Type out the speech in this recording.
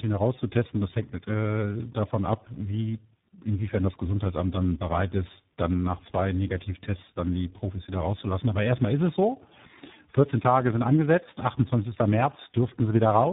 rauszutesten. Das hängt mit, äh, davon ab, wie inwiefern das Gesundheitsamt dann bereit ist, dann nach zwei Negativtests dann die Profis wieder rauszulassen. Aber erstmal ist es so. 14 Tage sind angesetzt, 28. März dürften sie wieder